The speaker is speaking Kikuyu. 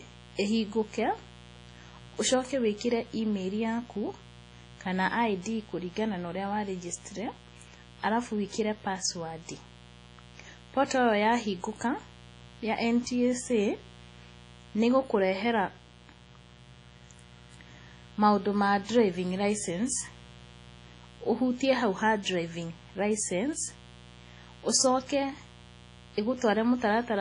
ĩhingũke, ũcoke wĩkĩre email yaku kana ID yaku kũringana na ũrĩa we registered arabu wĩkĩre password. Portal ĩyo ya hingũka ya NTSA nĩ ĩgũkũrehera maũndũ ma driving license, ũhutie hau ha driving license ũcoke ĩgũtware mũtaratara-inĩ